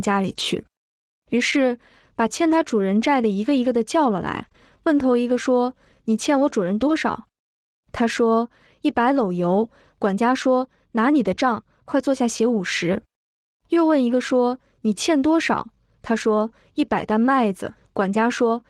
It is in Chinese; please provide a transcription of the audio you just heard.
家里去。于是把欠他主人债的一个一个的叫了来，问头一个说：“你欠我主人多少？”他说：“一百篓油。”管家说：“拿你的账，快坐下写五十。”又问一个说：“你欠多少？”他说一百担麦子，管家说